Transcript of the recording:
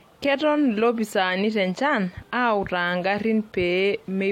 Keton lopisaani tenchan autaa ngarin pee